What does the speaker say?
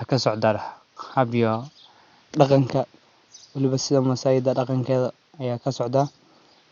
kasocda hab iyo daqanka waliba daqanka masayda aya kasocda sida